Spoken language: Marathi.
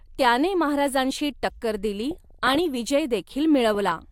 त्याने महाराजांशी टक्कर दिली आणि विजयदेखील मिळवला.